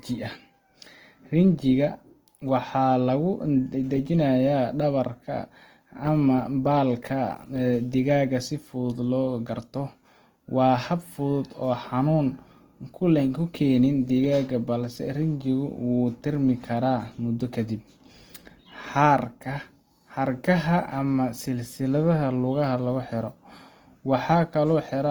ah: Rinjiga waxaa lagu dhajinayaa dhabarka ama baalka digaagga si si fudud loo kala garto. Waa hab fudud oo aan xanuun u keenin digaagga, balse rinjigu wuu tirmi karaa muddo kadib. – Xarkaha ama silsiladaha lugaha lagu xiro: Waxaa lagu xiraa